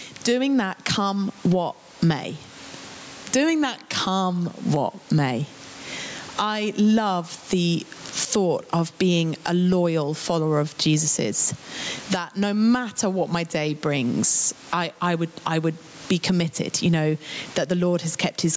doing that come what may. Doing that come what may. I love the thought of being a loyal follower of Jesus's that no matter what my day brings, I, I would I would be committed, you know, that the Lord has kept his